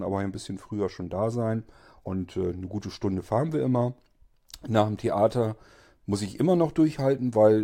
aber ein bisschen früher schon da sein. Und äh, eine gute Stunde fahren wir immer. Nach dem Theater muss ich immer noch durchhalten, weil